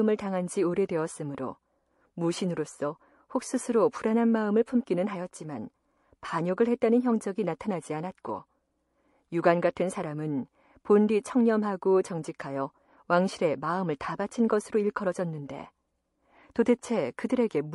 당한 지 오래되었으므로 무신으로서 혹 스스로 불안한 마음을 품기는 하였지만 반역을 했다는 형적이 나타나지 않았고 유관 같은 사람은 본디 청렴하고 정직하여 왕실의 마음을 다 바친 것으로 일컬어졌는데 도대체 그들에게